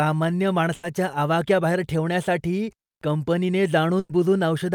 सामान्य माणसाच्या आवाक्याबाहेर ठेवण्यासाठी कंपनीने जाणूनबुजून औषधाच्या